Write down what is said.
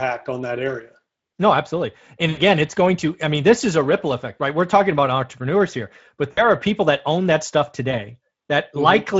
impact on that area. No, absolutely. And again, it's going to. I mean, this is a ripple effect, right? We're talking about entrepreneurs here, but are people that own that stuff today that mm-hmm. likely